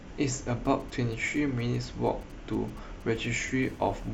it's about twenty three minutes' walk to Registry of